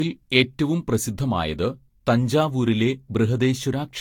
ഏറ്റവും പ്രസിദ്ധമായത് തഞ്ചാവൂരിലെ ബൃഹദേശ്വര